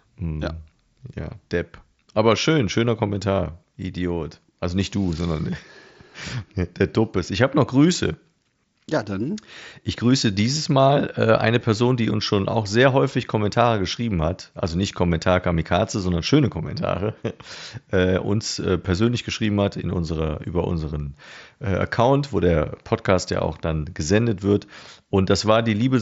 Hm. Ja. Ja, Depp. Aber schön, schöner Kommentar, Idiot. Also nicht du, sondern der Duppes. Ich habe noch Grüße. Ja, dann. Ich grüße dieses Mal äh, eine Person, die uns schon auch sehr häufig Kommentare geschrieben hat. Also nicht Kommentar Kamikaze, sondern schöne Kommentare. äh, uns äh, persönlich geschrieben hat in unserer, über unseren äh, Account, wo der Podcast ja auch dann gesendet wird. Und das war die liebe